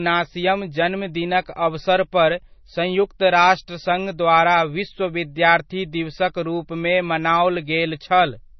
उनासीअम जन्म दिनक अवसर पर संयुक्त राष्ट्र सङ्घद्वारा विश्व विद्यार्थी दिवसक रूपमे मनाओल गेल छल।